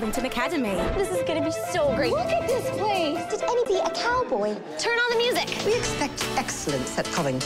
Covington Academy. This is going to be so great. Look at this place. Did anybody see a cowboy? Turn on the music. We expect excellence at Covington.